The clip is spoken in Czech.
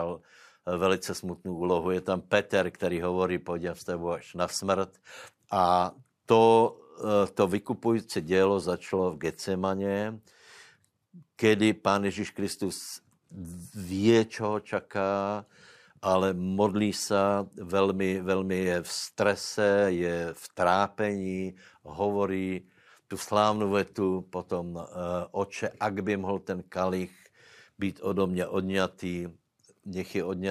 velice smutnou úlohu. Je tam Peter, který hovorí, pojďme s tebou až na smrt. A to, eh, to vykupující dělo začalo v Getsemaně, kedy pán Ježíš Kristus ví, čo ho čaká, ale modlí se, velmi, velmi je v strese, je v trápení, hovorí tu slávnu vetu, potom eh, oče, ak by mohl ten kalich být ode mě odňatý, nech je odňatý,